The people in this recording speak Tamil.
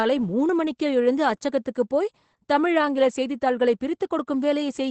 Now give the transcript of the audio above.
மூணு மணிக்கே எழுந்து அச்சகத்துக்குப் போய், தமிழ், ஆங்கில செய்தித்தாள்களை பிரித்துக்கொடுக்கும் வேலையை